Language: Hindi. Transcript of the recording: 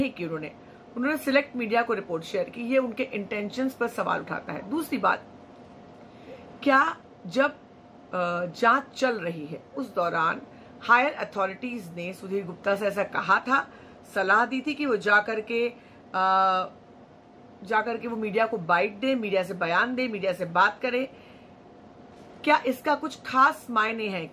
नहीं की उन्होंने उन्होंने सिलेक्ट मीडिया को रिपोर्ट शेयर की ये उनके इंटेंशंस पर सवाल उठाता है दूसरी बात क्या जब जांच चल रही है उस दौरान हायर अथॉरिटीज ने सुधीर गुप्ता से ऐसा कहा था सलाह दी थी कि वो जा कर के जाकर के वो मीडिया को बाइट दे मीडिया से बयान दे मीडिया से बात करे क्या इसका कुछ खास मायने हैं